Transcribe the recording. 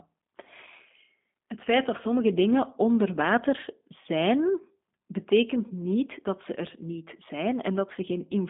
Het feit dat sommige dingen onder water zijn, betekent niet dat ze er niet zijn en dat ze geen